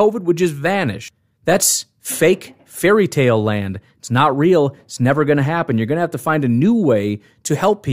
COVID would just vanish. That's fake fairy tale land. It's not real. It's never going to happen. You're going to have to find a new way to help